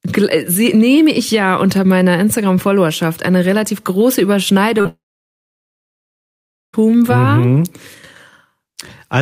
äh, nehme ich ja unter meiner Instagram-Followerschaft eine relativ große Überschneidung wahr. Mhm. Also